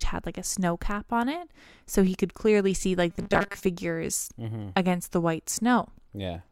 had like a snow cap on it. So he could clearly see like the dark figures mm-hmm. against the white snow. Yeah.